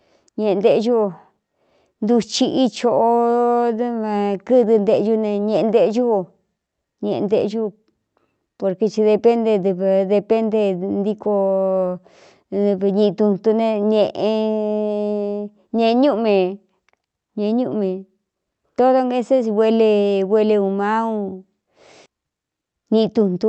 ñeꞌe nteꞌcú o ntuchiꞌi choꞌo dv kɨ́dɨ nteꞌñú ne ñēꞌe nteꞌñú o ñeꞌe nteꞌí ú porke i de pénte dɨv depénte ntíkovñiꞌi tutu ne ñēꞌe nee ñúꞌme ñeꞌe ñúꞌme todo ngaesé s guele gele ūmá u niꞌi tuntu.